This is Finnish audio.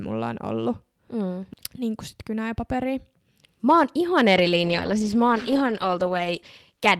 mulla on ollut. Mm. Niin kuin sitten kynä ja paperi. Mä oon ihan eri linjoilla, siis mä oon ihan all the way